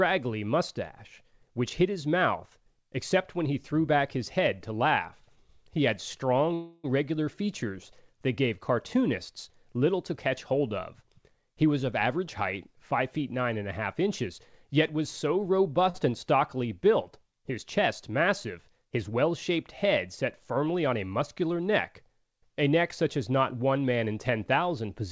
scraggly mustache, which hid his mouth, except when he threw back his head to laugh. He had strong, regular features that gave cartoonists little to catch hold of. He was of average height, five feet nine and a half inches, yet was so robust and stockily built, his chest massive, his well shaped head set firmly on a muscular neck, a neck such as not one man in 10,000